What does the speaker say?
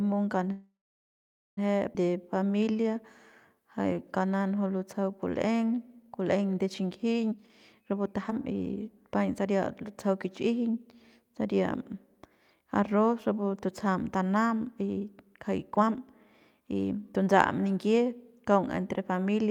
m'ung kanje de familia jay kanan juy lutsajau kul'eng kul'eng de xinjiñ rapu tajam y paiñ saria lutsajau kich'ijiñ saria arroz rapu tutsajam tanam y kjay kuam y tutsa'am niyie kaung entre familia